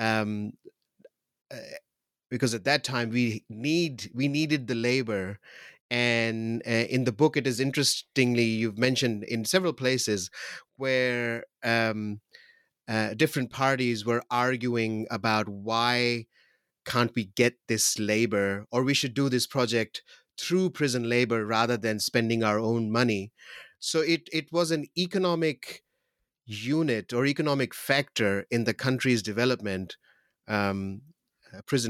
um, because at that time we need we needed the labor and uh, in the book it is interestingly you've mentioned in several places where um, uh, different parties were arguing about why can't we get this labor or we should do this project through prison labor rather than spending our own money so it it was an economic unit or economic factor in the country's development um, uh, prison